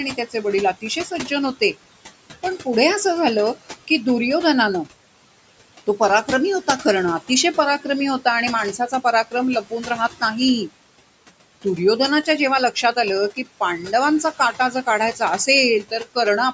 त्याचे वडील अतिशय सज्जन होते पण पुढे असं झालं की दुर्योधनानं तो पराक्रमी होता कर्ण अतिशय पराक्रमी होता आणि माणसाचा पराक्रम लपून राहत नाही दुर्योधनाच्या जेव्हा लक्षात आलं की पांडवांचा काटा जर काढायचा असेल तर कर्ण